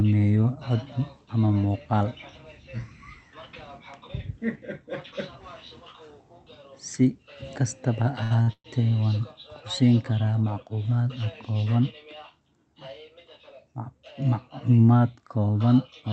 sameeyo cod ama muuqaal. Si kastaba ha ahaatee, waxaan kugu siin karaa macluumaad kooban